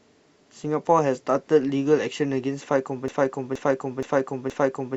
Singapore has started legal action against five companies